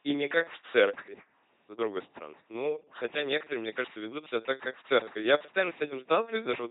и не как в церкви с другой стороны. Ну, хотя некоторые, мне кажется, ведут себя так, как в церкви. Я постоянно с этим сталкиваюсь, даже вот